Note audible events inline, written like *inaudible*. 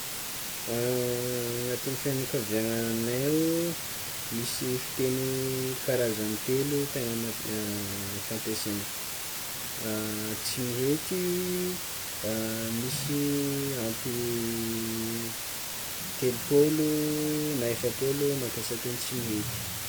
*hesitation* Agnatin'ny fiagnankaviagnanay misy fiteny karazany telo tegna fampiasaina: Tsimihety *hesitation* misy ampy telopôlo na efapôlo mampiasa teny Tsimihety,